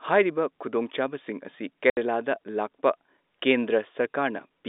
ꯍꯥꯏꯔꯤꯕ ꯈꯨꯗꯣꯡꯆꯥꯕꯁꯤꯡ ꯑꯁꯤ ꯀꯦꯔꯂꯥꯗ ꯂꯥꯛꯄ ꯀꯦꯟꯗ꯭ꯔ ꯁꯔꯀꯥꯔꯅ